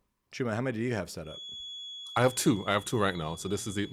Juma, how many do you have set up? I have two. I have two right now. So this is the, my